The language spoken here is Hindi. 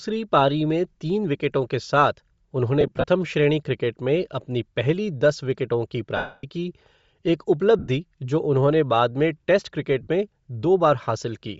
पारी में तीन विकेटों के साथ, उन्होंने प्रथम श्रेणी क्रिकेट में अपनी पहली दस विकेटों की की, एक उपलब्धि जो उन्होंने बाद में टेस्ट क्रिकेट में दो बार हासिल की।